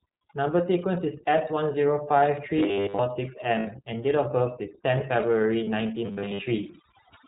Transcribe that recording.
number sequence is S one zero five three eight four six M and date of birth is ten February nineteen twenty three